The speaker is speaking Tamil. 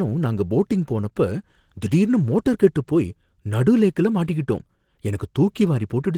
நாங்க போட்டிங் போனப்ப திடீர்னு மோட்டர் கெட்டுப்போய் நடு லேக்ல மாட்டிக்கிட்டோம், எனக்கு தூக்கிவாரிப் போட்டுடுச்சு.